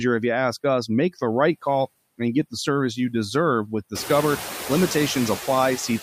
if you ask us. Make the right call and get the service you deserve with Discover. Limitations apply. See